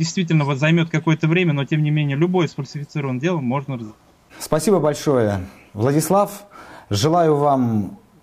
действительно вот займет какое-то время, но тем не менее любое сфальсифицированное дело можно развалить. Спасибо большое, Владислав. Желаю вам,